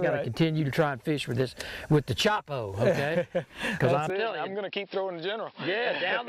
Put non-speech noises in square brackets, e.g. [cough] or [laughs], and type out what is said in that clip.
got to right. continue to try and fish with this, with the Chapo, okay? [laughs] Because I'm it. telling you. I'm going to keep throwing the General. Yeah, down